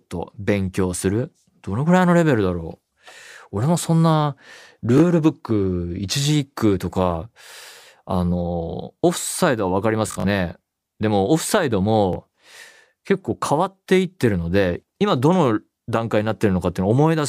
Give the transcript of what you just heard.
と勉強する。どのぐらいのレベルだろう俺もそんな、ルールブック、一時一句とか、あの、オフサイドはわかりますかねでも、オフサイドも結構変わっていってるので、今どの段階になってるのかっていうのを思い出